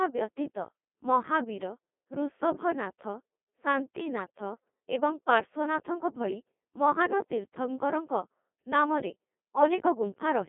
ବ୍ୟତୀତ ମହାବୀର, ଋଷଭନାଥ, ଶାନ୍ତିନାଥ, ଏବଂ ପାର୍ଶ୍ୱନାଥଙ୍କ ଭଳି ମହାନ ତୀର୍ଥଙ୍କରଙ୍କ ନାମରେ ଅନେକ ଗୁମ୍ଫା